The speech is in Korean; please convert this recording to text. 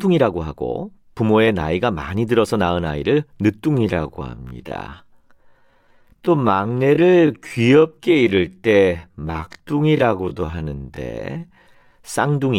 쌍둥이라고 하고 부모의 나이가 많이 들어서 낳은 아이를 늦둥이라고 합니다. 또 막내를 귀엽게 이를 때 막둥이라고도 하는데 쌍둥이,